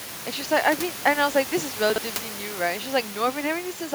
and she's like I mean and I was like this is relatively new right and she's like no I have been doing this since I